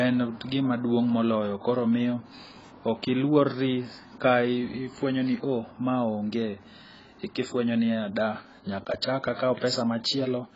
en gima duong' moloyo koro miyo ok iluorri ka ifwenyo ni oh, ma onge, eka ifwenyo ni da, nyaka chak akaw pesa machielo